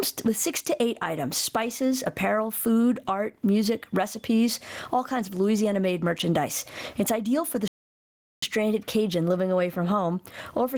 with six to eight items spices, apparel, food, art, music, recipes, all kinds of Louisiana made merchandise. It's ideal for the stranded Cajun living away from home, or for